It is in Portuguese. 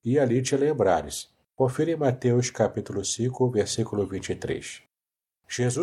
e ali te lembrares. Confira em Mateus capítulo 5, versículo 23. Jesus